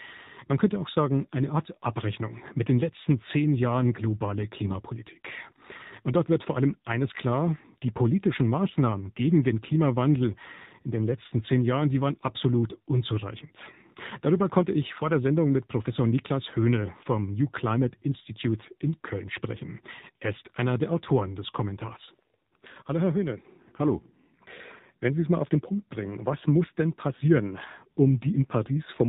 Man könnte auch sagen, eine Art Abrechnung mit den letzten zehn Jahren globale Klimapolitik. Und dort wird vor allem eines klar, die politischen Maßnahmen gegen den Klimawandel in den letzten zehn Jahren, die waren absolut unzureichend. Darüber konnte ich vor der Sendung mit Professor Niklas Höhne vom New Climate Institute in Köln sprechen. Er ist einer der Autoren des Kommentars. Hallo, Herr Höhne. Hallo. Wenn Sie es mal auf den Punkt bringen, was muss denn passieren, um die in Paris